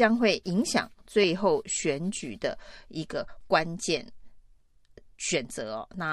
将会影响最后选举的一个关键选择哦，